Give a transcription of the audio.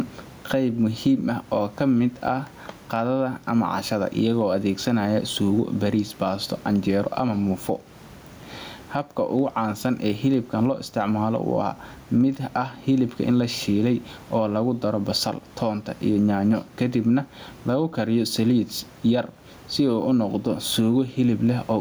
qayb muhiim ah oo ka mid ah qadada ama cashada, iyagoo u adeegsanaya suugo, bariis, baasto, canjeero, ama muufo. Habka ugu caansan ee hilibka loo isticmaalo waxaa ka mid ah hilib la shiilay oo lagu daro basal, toonta, iyo yaanyo, kadibna lagu kariyo saliid yar si uu u noqdo suugo hilib leh oo